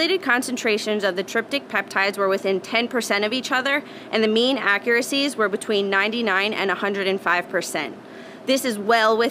concentrations of the tryptic peptides were within 10% of each other, and the mean accuracies were between 99 and 105%. This is well